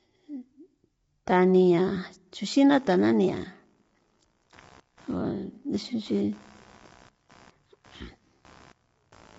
thania chuxina thanania o nexinxi